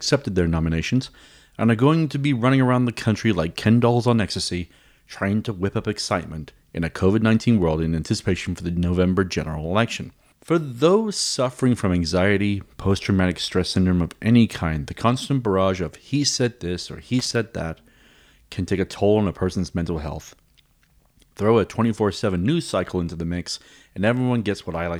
accepted their nominations and are going to be running around the country like Ken dolls on ecstasy, trying to whip up excitement in a COVID 19 world in anticipation for the November general election. For those suffering from anxiety, post traumatic stress syndrome of any kind, the constant barrage of he said this or he said that can take a toll on a person's mental health. Throw a 24 7 news cycle into the mix, and everyone gets what I like